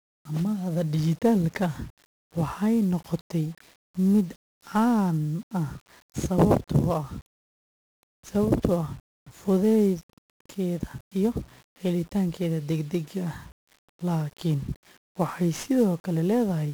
Amaahda dijitaalka ah waxay noqotay mid caan ah sababtoo ah fudeydkeeda iyo helitaankeeda degdega ah, laakiin waxay sidoo kale leedahay